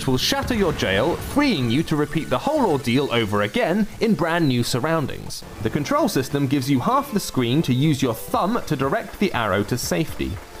will shatter your jail, freeing you to repeat the whole ordeal over again in brand new surroundings. The control system gives you half off the screen to use your thumb to direct the arrow to safety.